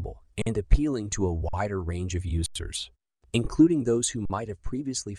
and appealing to a wider range of users, including those who might have previously